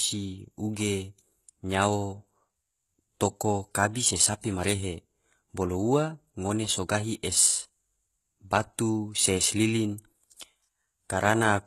gosi, uge, nyao, toko, kabi, se sapi ma rehe, bolo ua ngone so gahi es batu se es lilin, karana